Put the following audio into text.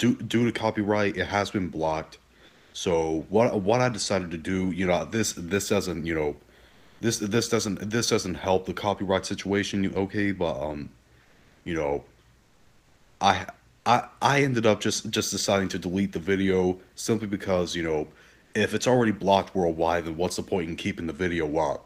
due, due to copyright, it has been blocked. So what what I decided to do, you know, this this doesn't, you know, this this doesn't this doesn't help the copyright situation, okay? But um, you know, I I I ended up just just deciding to delete the video simply because you know if it's already blocked worldwide, then what's the point in keeping the video up?